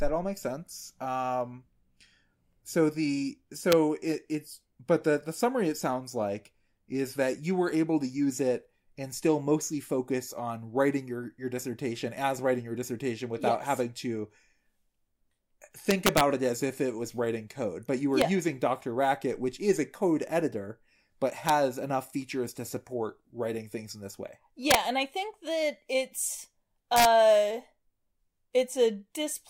that all makes sense. Um, so the so it, it's but the the summary it sounds like is that you were able to use it and still mostly focus on writing your your dissertation as writing your dissertation without yes. having to think about it as if it was writing code, but you were yeah. using DrRacket, which is a code editor, but has enough features to support writing things in this way. Yeah, and I think that it's uh it's a